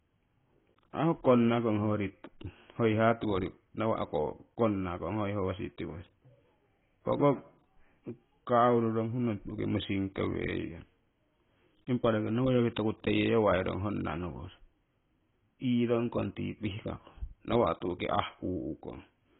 aii ho konnakong hoi ha tiwori nawa'ko konnakong ho hosi tiwori. Ho koh cow roronguhnong tu'ki musinke weiyong, impah roki nowori roki toku toyewairong honna nowori iirongkong tii pihkaku nawa' tuuki aahkuhhkong